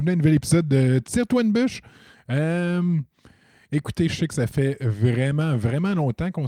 à un nouvel épisode de Tire-toi une bûche. Euh, écoutez, je sais que ça fait vraiment, vraiment longtemps qu'on ne